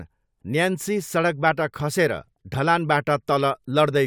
Nancy सडकबाट खसेर ढलानबाट तल लड्दै